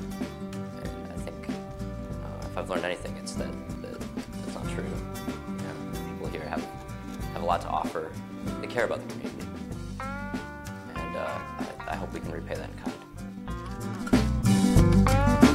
And I think uh, if I've learned anything, it's that a lot to offer. They care about the community. And uh, I, I hope we can repay that in kind.